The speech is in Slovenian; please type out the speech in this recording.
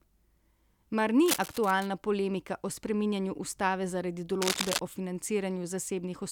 Mar ni aktualna polemika o spreminjanju ustave zaradi določbe o financiranju zasebnih